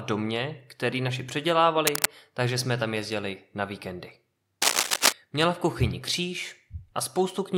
domě, který naši předělávali, takže jsme tam jezdili na víkendy. Měla v kuchyni kříž a spoustu